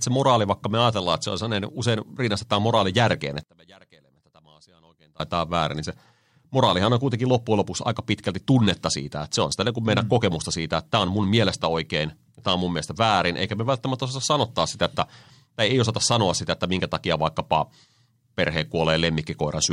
se moraali, vaikka me ajatellaan, että se on sellainen, usein rinnastetaan moraali järkeen, että me järkeilemme, että tämä asia on oikein tai tämä on väärin, niin se moraalihan on kuitenkin loppujen lopuksi aika pitkälti tunnetta siitä, että se on sitä niin kuin meidän mm. kokemusta siitä, että tämä on mun mielestä oikein, tämä on mun mielestä väärin, eikä me välttämättä osata sanottaa sitä, että, tai ei osata sanoa sitä, että minkä takia vaikkapa – perheen kuoleen lemmikkikoiran